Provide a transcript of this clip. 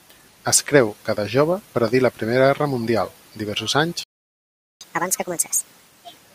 Es creu que de jove predir la Primera Guerra Mundial, diversos anys abans que comencés.